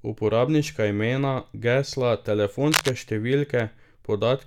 Uporabniška imena, gesla, telefonske številke, podatki